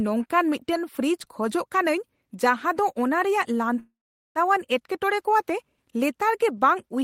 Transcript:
ᱱᱚᱝᱠᱟᱱ ᱢᱤᱫᱴᱟᱝ ᱯᱷᱨᱤᱡᱽ ᱠᱷᱚᱡᱚᱜ ᱠᱟᱹᱱᱟᱹᱧ ᱡᱟᱦᱟᱸ ᱫᱚ ᱚᱱᱟ ᱨᱮᱭᱟᱜ ᱞᱟᱸᱫᱟᱣᱟᱱ ᱮᱴᱠᱮᱴᱚᱬᱮ ᱠᱚ ᱟᱛᱮ ᱞᱮᱛᱟᱲᱜᱮ ᱵᱟᱝ